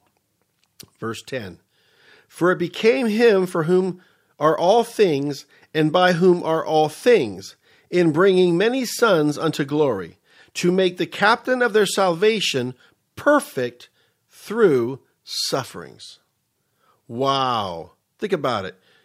Verse 10 For it became him for whom are all things, and by whom are all things, in bringing many sons unto glory, to make the captain of their salvation perfect through sufferings. Wow. Think about it.